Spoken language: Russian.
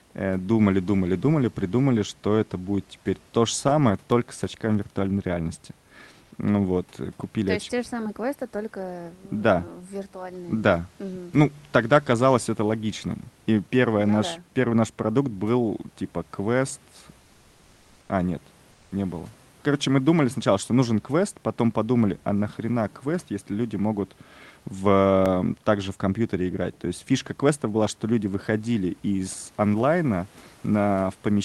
Э, думали, думали, думали, придумали, что это будет теперь то же самое, только с очками виртуальной реальности. Ну вот, э, купили. То есть очки. те же самые квесты, только э, да. виртуальные. Да. Угу. Ну, тогда казалось это логичным. И первое ну, наш, да. первый наш продукт был типа квест. А, нет, не было. Короче, мы думали сначала, что нужен квест, потом подумали, а нахрена квест, если люди могут в, э, также в компьютере играть. То есть фишка квестов была, что люди выходили из онлайна на, в